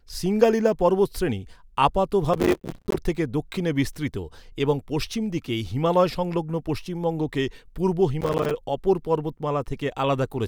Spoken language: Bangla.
সিঙ্গালিলা পর্বতশ্রেণী আপাতভাবে উত্তর থেকে দক্ষিণে বিস্তৃত এবং পশ্চিম দিকে হিমালয় সংলগ্ন পশ্চিমবঙ্গকে পূর্ব হিমালয়ের অপর পর্বতমালা থেকে আলাদা